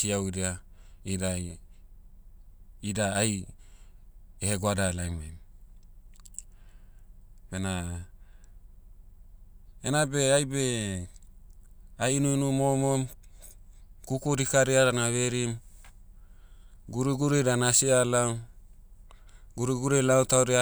siahudia, idai- ida ai, ehe goada laimaim. Bena, enabe aibe, ah inuinu momom, kuku dikadia dan averim, guriguri dan asi alaom, guriguri lao taudia